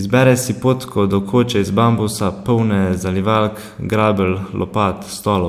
Izbere si potko do koče iz bambusa, polne zalivalk, grabelj, lopat,